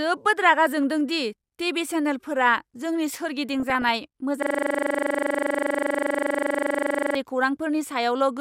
जोबोद रागा जोंदों दि टि.भि. चेनेलफोरा जोंनि सोरगिदिं जानाय मोजां गाज्रि खौरांफोरनि सायावल'